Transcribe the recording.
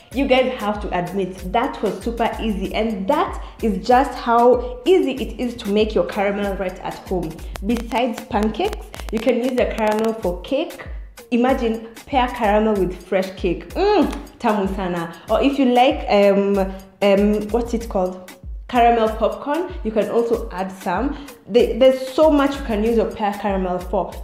You guys have to admit that was super easy and that is just how easy it is to make your caramel right at home. Besides pancakes, you can use the caramel for cake, imagine pear caramel with fresh cake. Mmm, tamu Or if you like, um, um, what's it called? Caramel popcorn, you can also add some. there's so much you can use your pear caramel for.